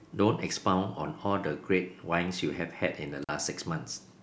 don't expound on all the great wines you have had in the last six months